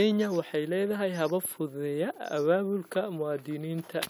Kenya waxay leedahay habab fududeeya abaabulka muwaadiniinta.